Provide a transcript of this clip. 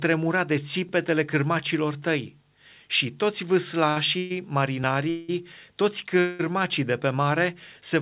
cutremura de țipetele cârmacilor tăi și toți vâslașii, marinarii, toți cârmacii de pe mare se